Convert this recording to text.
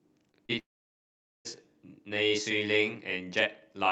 Peter Nai Swee Leng and Jack Lai